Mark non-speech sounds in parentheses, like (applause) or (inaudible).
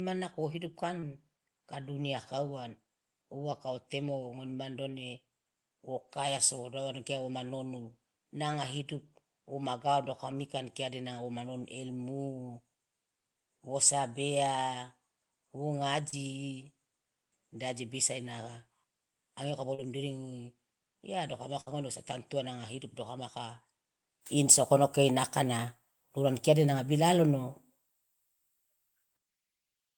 man nako wo hidup kan (noise) ka dunia ka uwa (noise) uwa kawo temo ngone man done wo kaya (noise) so ankia wo ma nonu nanga hidup (noise) nanga hidup woma gao dokamika ankia de nanga womanonu ilmu (noise) wo sabea wo ngaji de aje bisa ina (hesitation) angeoka bolo midiringi ya dokamaka ngone wostatantuwa nanga hidup dokamaka in sokonoke ina akana duru an kai de nanga bilalono.